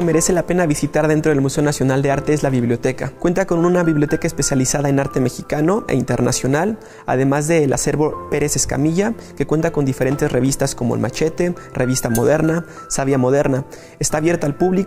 merece la pena visitar dentro del Museo Nacional de Arte es la biblioteca. Cuenta con una biblioteca especializada en arte mexicano e internacional, además del acervo Pérez Escamilla, que cuenta con diferentes revistas como El Machete, Revista Moderna, Sabia Moderna. Está abierta al público